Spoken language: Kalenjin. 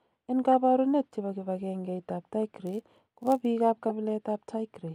En koborunet chebo kibangengeit ab Tigray kobo biik ab kabilet ab Tigray.